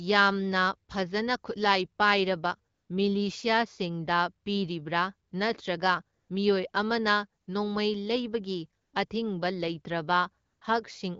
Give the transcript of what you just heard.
ꯌꯥꯝꯅ ꯐꯖꯅ ꯈꯨꯠꯂꯥꯢ ꯄꯥꯢꯔꯕ ꯃꯤꯂꯤꯁ꯭ꯌꯁꯤꯡꯗ ꯄꯤꯔꯤꯕ꯭ꯔꯥ ꯅꯠꯇ꯭ꯔꯒ ꯃꯤꯑꯣꯏ ꯑꯃꯅ ꯅꯣꯡꯃꯩ ꯂꯩꯕꯒꯤ ꯑꯊꯤꯡꯕ ꯂꯩꯇ꯭ꯔꯕ ꯍꯛꯁꯤꯡ